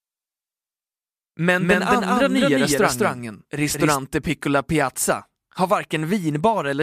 Men den andra nya restaurangen, Ristorante Piccola Piazza, har varken vinbar eller